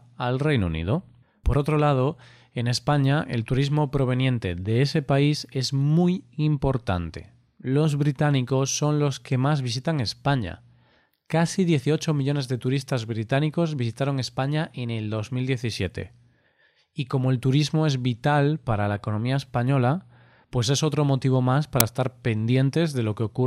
al Reino Unido. Por otro lado, en España, el turismo proveniente de ese país es muy importante. Los británicos son los que más visitan España. Casi 18 millones de turistas británicos visitaron España en el 2017. Y como el turismo es vital para la economía española, pues es otro motivo más para estar pendientes de lo que ocurre